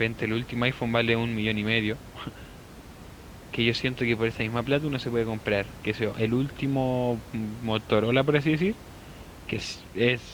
repente el último iPhone vale un millón y medio, que yo siento que por esa misma plata uno se puede comprar, qué sé yo, el último Motorola, por así decir, que es, es